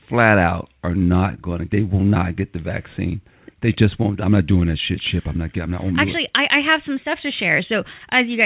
flat out are not going to, they will not get the vaccine they just won't. I'm not doing that shit. Ship. I'm not. I'm not. I'm Actually, I, I have some stuff to share. So, as you